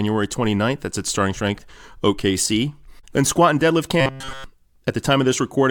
January 29th. That's at Starting Strength OKC. Then squat and deadlift camps. At the time of this recording,